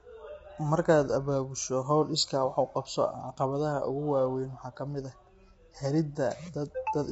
Markaad abaabusho howl iskaa wax uqabso ah caqabadaha ugu waweyn waxaa kamid ah, helida dad